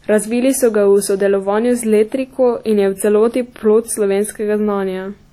Razvili so ga v sodelovanju z Letriko in je v celoti plod slovenskega znanja.